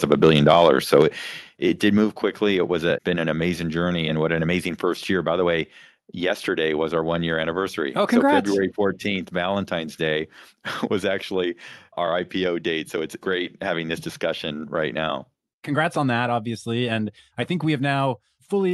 of a billion dollars. So it, it did move quickly. It was a, been an amazing journey and what an amazing first year. By the way, yesterday was our one year anniversary. Oh, congrats. So February 14th, Valentine's Day, was actually our IPO date. So it's great having this discussion right now congrats on that, obviously. And I think we have now fully